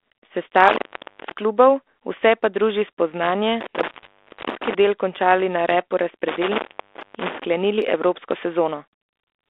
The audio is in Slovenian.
Sestavlja klubov, vse pa druži spoznanje, del končali na repu razpredelnice sklenili evropsko sezono.